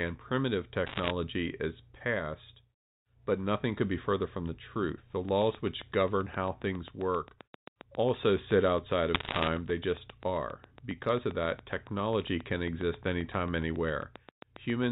and primitive technology as past, but nothing could be further from the truth. The laws which govern how things work also sit outside of time, they just are. Because of that, technology can exist anytime, anywhere humans'